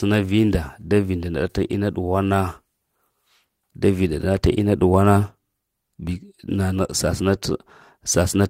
vinda, da vinda ɗa t innu nda ɗughwana, da vinda ɗa ta inunda ɗughwana, nanə sasəna t sasəna